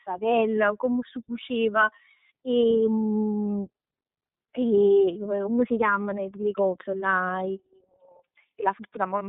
custatell, comm s' cucev 'e comm si chiamman chill cos là, 'e chella frutta ca mo nun